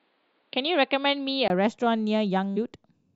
can you recommend me a restaurant near yang Guild